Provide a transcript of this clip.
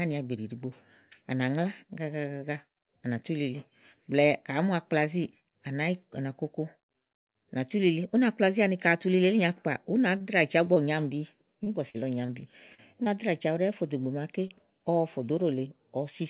ni agbèɖì ɖìigbo à nàŋlá agagagaga à nà tú li blɛ̀ɛ ka àá mu akplazíì, à nà koko à nà tú li úni akplazí áni ka àtu li elí nyàa kpà ú nàá drà ci awu ígbɔ ù nyaàmbi níìbɔ̀sì lɔ nyaàmbi ú nàá drà ci awu ɖɛ́ɛ́ fô dò ìgbè màa ɔwɔ fò dò lèe ɔwɔ sisi